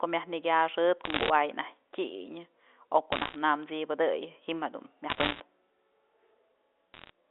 ko'o myaj nëkyaxëp ko'o kuay najk tyëñyë o ko'o najk namnë t'sibëdëy ji'im jedun myaj tunëp.